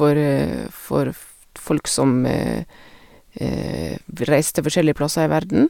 for for ft folk som v reiser til forskjellige plasser i verden.